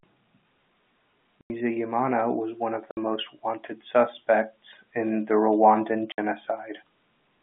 Nizeyimana was one of the most wanted suspects in the Rwandan genocide.